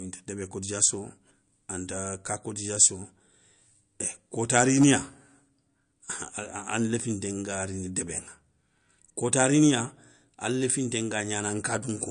inta débé cotisation, anta ka cotisation éh kota riniya, ha a léfinté nga rini, debeŋa, kota riniya a léfinté nga gnana an ka dounko